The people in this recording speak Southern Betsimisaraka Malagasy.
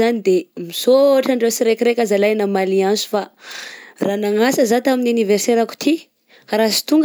zany de misaotra andreo siraikaraika zalahy namaly anso fa raha nagnasa zah tamin'anniversairako ty, ka raha sy tonga